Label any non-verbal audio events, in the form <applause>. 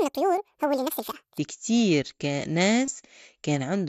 من الطيور هوّ الّي من نفس الفِئة في كتير كا <unintelligible> ناس كان عِندُن